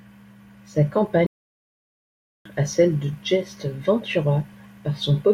Sa campagne à celle de Jesse Ventura par son